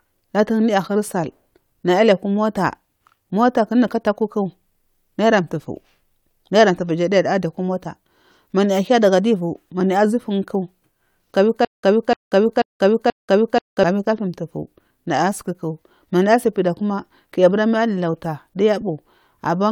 latun duya ahursal naya latun duya ahursal naya aliku mota unu kataku naira mtugu naira mtugu jan duya adakwa mota manaya hiya daga divu siya utumku kafin karfi kafin kafin mtugu naya sukuku manaya asipuda kuma kuya abura mai alilauta abanku